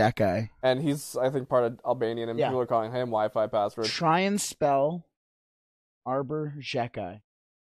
Jackai. And he's, I think, part of Albanian, and Yeah. people are calling him Wi-Fi password. Try and spell Arbor Jacki.